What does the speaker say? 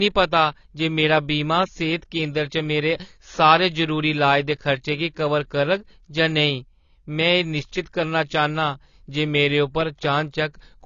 निं पता जे मेरा बीमा सेह्‌त केंदर च मेरे सारे जरूरी लाज दे खर्चे गी कवर करग जां नेईं। में एह् निश्चत करना चाह्न्नां जे मेरे उप्पर चानचक्क